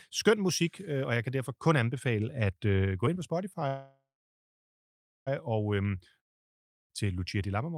Skøn musik, øh, og jeg kan derfor kun anbefale at øh, gå ind på Spotify og øh, til Lucia di Lammermoor